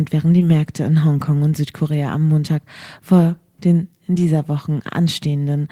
während die Märkte in Hongkong und Südkorea am Montag vor den in dieser Woche anstehenden